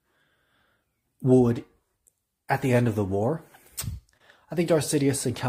would, at the end of the war, I think Darth Sidious and Count